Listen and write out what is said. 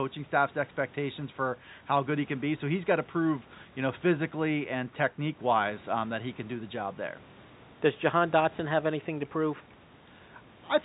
coaching staff's expectations for how good he can be. So he's got to prove, you know, physically and technique wise um, that he can do do the job there. Does Jahan Dotson have anything to prove? I